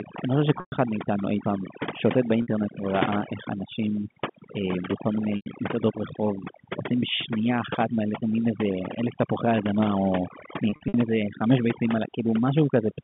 אני חושב שכל אחד מאיתנו אי פעם שוטט באינטרנט וראה איך אנשים אה, בכל מיני מסעדות רחוב עושים בשנייה אחת, מעלימים איזה אלף תפוחי אדמה, או מעיפים איזה חמש ביצים, על, כאילו משהו כזה